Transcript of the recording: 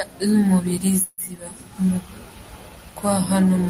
z’umubiri ziba mu kwaha no mu